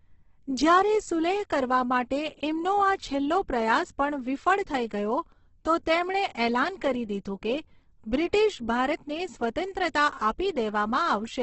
જ્યારે સુલેહ કરવા માટે એમનો આ છેલ્લો પ્રયાસ પણ વિફળ થઈ ગયો તો તેમણે એલાન કરી દીધું કે બ્રિટિશ ભારતને સ્વતંત્રતા આપી દેવામાં આવશે